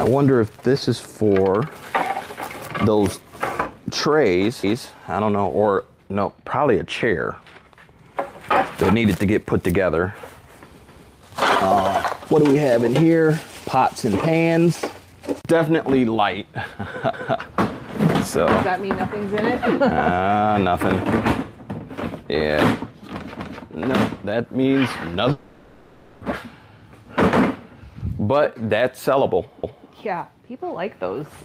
wonder if this is for those trays. I don't know, or no, probably a chair that needed to get put together. Uh, what do we have in here? pots and pans. Definitely light. so. Does that mean nothing's in it? Ah, uh, nothing. Yeah. No, that means nothing's But that's sellable. Yeah, people like those